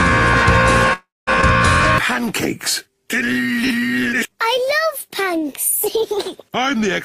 I love punks. I'm the